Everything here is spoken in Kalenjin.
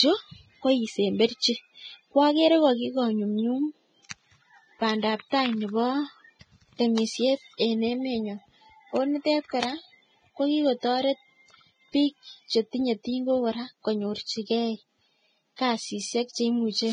mbar akotoret bik chetinyee tingok ko kokisich kasishek